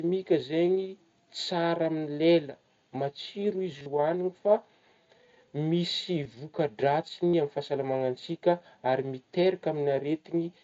simika zegny tsara amin'gny lela matsiro izy hoanigna fa misy voka-dratsigny amin'gny fahasalamagnatsika ary miteraky amin'gny aretigny